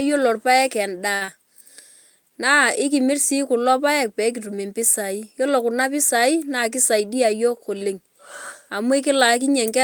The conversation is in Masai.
iyiolo irpaek endaa na ikimr si kulo paek pekitum mpisai, yiolo kunapisai nakisaidia yiok oleng amu kelaakinye nkera